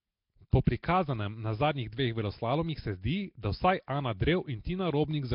Po prikazanem na zadnjih dveh veleslalomih se zdi, da vsaj Ana Drev in Tina Robnik